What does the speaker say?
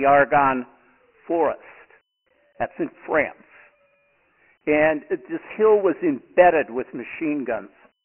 Argonne forest. That's in France. And this hill was embedded with machine guns.